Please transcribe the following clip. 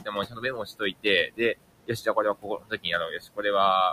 てもちゃんとメモしといて、で、よし、じゃあこれはここの時にやろう。よし、これは、